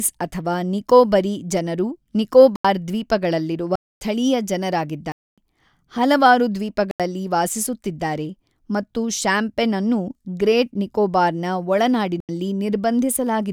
ಅಥವಾ ನಿಕೋಬರಿ ಜನರು ನಿಕೋಬಾರ್ ದ್ವೀಪಗಳಲ್ಲಿರುವ ಸ್ಥಳೀಯ ಜನರಾಗಿದ್ದಾರೆ, ಹಲವಾರು ದ್ವೀಪಗಳಲ್ಲಿ ವಾಸಿಸುತ್ತಿದ್ದಾರೆ ಮತ್ತು ಶಾಂಪೆನ್ ಅನ್ನು ಗ್ರೇಟ್ ನಿಕೋಬಾರ್‌ನ ಒಳನಾಡಿನಲ್ಲಿ ನಿರ್ಬಂಧಿಸಲಾಗಿದೆ.